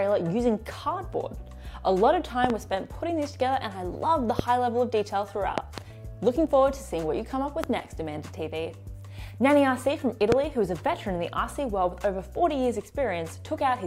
trailer using cardboard. A lot of time was spent putting these together and I love the high level of detail throughout. Looking forward to seeing what you come up with next, Amanda TV. Nanni RC from Italy, who is a veteran in the RC world with over 40 years experience, took out his